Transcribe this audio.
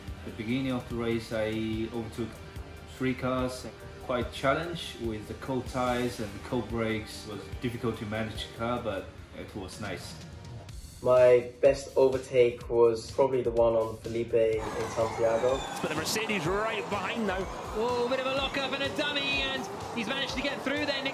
the beginning of the race I overtook three cars. Quite challenge with the cold tires and the cold brakes. It was difficult to manage the car but it was nice. My best overtake was probably the one on Felipe in Santiago. But the Mercedes right behind now. Oh, a bit of a lock-up and a dummy, and he's managed to get through there, Nyck